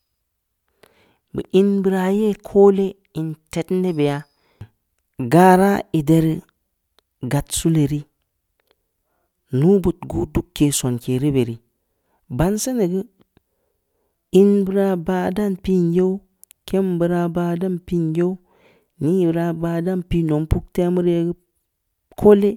beu in beuraa ye koole, in tedne beya, garaa ii dereu gad sule rii, nuubood guu dugke sonke ruu be rii, baan se nii geu, in beura baah daan piin youw, kem beu raa baah dan piin youw, nii beu raa baah daan piin zong puk temu rii ye geu koole,